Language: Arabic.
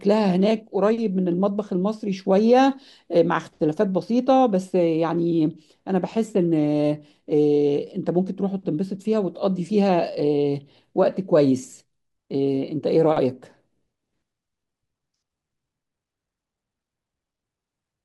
أكلها هناك قريب من المطبخ المصري شوية مع اختلافات بسيطة بس يعني أنا بحس إن آه، أنت ممكن تروح وتنبسط فيها وتقضي فيها آه، وقت كويس آه، أنت إيه رأيك؟